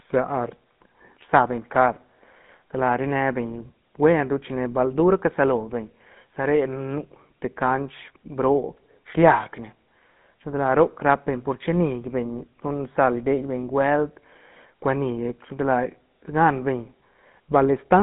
rsa beñ car te la ri ne beñ buen ru chine bal dura casalo beñ sa re nu te canch broo shiliacne shi lo ra roc rap beñ por che nit beñ don sal dei beñ buelt cuani sho gan tal la gan beñ bal estandar